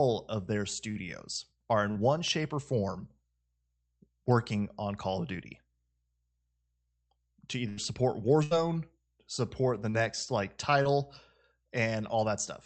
of their studios are in one shape or form working on Call of Duty to either support Warzone, support the next like title and all that stuff.